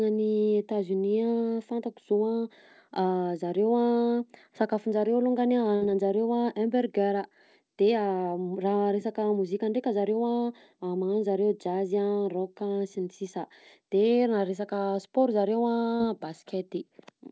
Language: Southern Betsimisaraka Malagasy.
Etats Unis a fantako zao zareo a sakafonjareo longany haninanjareo a hamburger de a raha resaka mozika ndreka zareo a magnano zareo jazz a, rock a, sy ny sisa de raha resaka sport zareo a basket